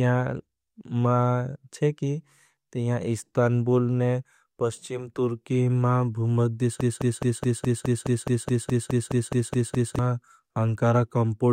में इस्तान्बूल और पस्चीम तुर्की में भुमद्य सागरी में अंकारा कम पड़ी